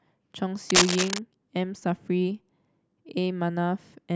Chong Siew Ying M Saffri A Manaf